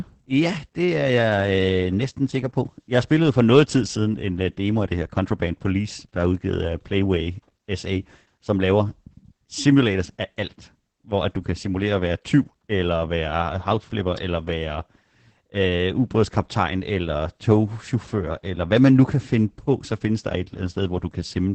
Ja, det er jeg øh, næsten sikker på. Jeg spillede for noget tid siden en øh, demo af det her Contraband Police, der er udgivet af Playway SA, som laver simulators af alt, hvor at du kan simulere at være tyv, eller være houseflipper, eller være øh, ubådskaptajn, eller togchauffør, eller hvad man nu kan finde på, så findes der et eller andet sted, hvor du kan simme